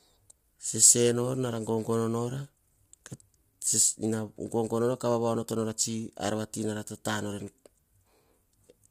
Sese nor nara gogonora gogonora ka vav onoto tsi ar vati. nara